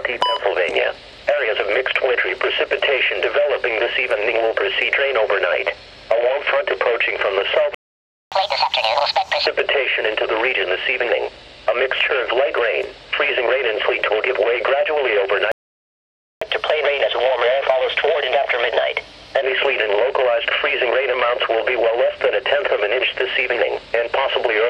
County, Pennsylvania. Areas of mixed wintry precipitation developing this evening will proceed rain overnight. A warm front approaching from the south late this afternoon will spread precipitation into the region this evening. A mixture of light rain, freezing rain and sleet will give way gradually overnight to plain rain as warmer air follows toward and after midnight. Any sleet and localized freezing rain amounts will be well less than a tenth of an inch this evening, and possibly